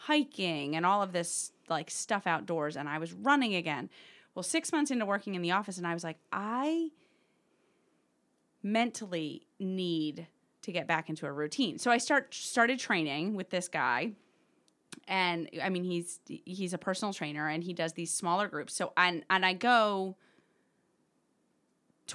hiking and all of this like stuff outdoors and I was running again. Well, 6 months into working in the office and I was like, I mentally need to get back into a routine. So I start started training with this guy and I mean he's he's a personal trainer and he does these smaller groups. So and and I go